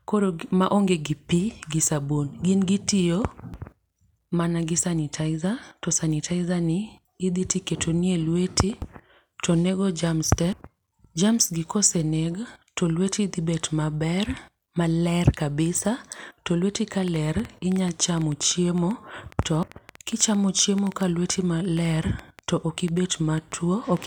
Koro maonge gi pi gi sabun, gin gitiyo mana gi sanitizer, to sanitizani idhi tiketoni e lweti, to nego germs te, germs gi koseneg to lweti dhibet maber, maler kabisa to lweti kaler, inya chamo chiemo to kichamo chiemo ka lweti maler, to ok